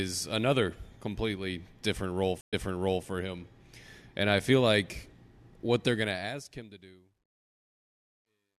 is another completely different role for him. And I feel like what they're going to ask him to do is